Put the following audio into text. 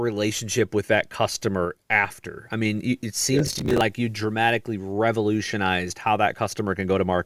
relationship with that customer after? I mean, it seems yeah. to me like you dramatically revolutionized how that customer can go to market